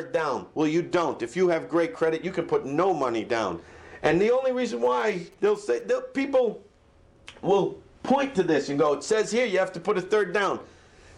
down. Well, you don't. If you have great credit, you can put no money down. And the only reason why they'll say they'll, people will point to this and go, it says here you have to put a third down.